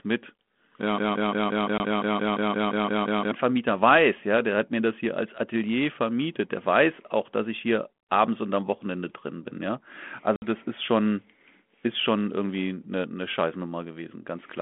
mit. Ja. Vermieter weiß, ja, der hat mir das hier als Atelier vermietet. Der weiß auch, dass ich hier abends und am Wochenende drin bin, ja. Also das ist schon, ist schon irgendwie eine, eine Scheißnummer gewesen, ganz